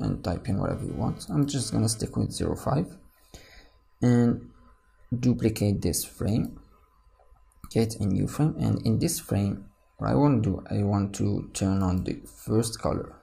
and type in whatever you want I'm just gonna stick with 05 and duplicate this frame create a new frame and in this frame what I want to do I want to turn on the first color